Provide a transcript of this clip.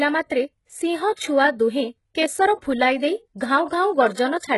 ଦେଖିଲାମାତ୍ରେ ସିଂହଛୁଆ ଦୁହେଁ, କେଶର ଫୁଲାଇ ଦେଇ, ଘାଉଁ ଘାଉଁ ଗର୍ଜନ